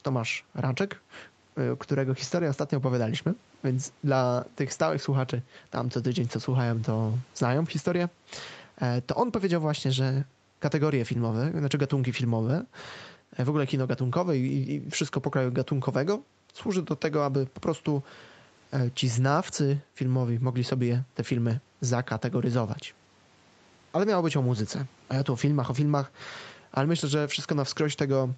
Tomasz Raczek, y, którego historię ostatnio opowiadaliśmy, więc dla tych stałych słuchaczy, tam co tydzień co słuchają, to znają historię. E, to on powiedział właśnie, że kategorie filmowe, znaczy gatunki filmowe, e, w ogóle kino gatunkowe i wszystko pokroju gatunkowego służy do tego, aby po prostu e, ci znawcy filmowi mogli sobie te filmy zakategoryzować. Ale miało być o muzyce, a ja tu o filmach, o filmach, ale myślę, że wszystko na wskroś tego